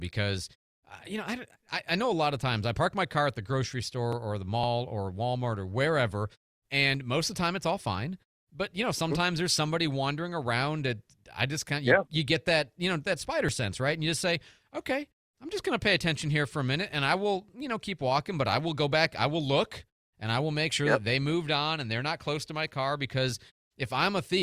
because uh, you know I, I know a lot of times I park my car at the grocery store or the mall or Walmart or wherever and most of the time it's all fine but you know, sometimes there's somebody wandering around. At I just kind of yeah. you, you get that you know that spider sense, right? And you just say, okay, I'm just going to pay attention here for a minute, and I will you know keep walking, but I will go back, I will look, and I will make sure yep. that they moved on and they're not close to my car because if I'm a